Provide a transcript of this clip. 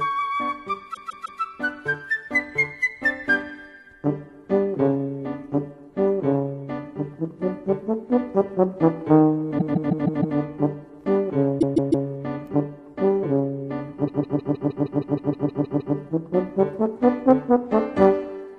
Thank you.